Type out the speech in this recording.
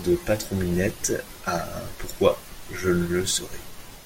de patron-minette a un pourquoi, je le saurai.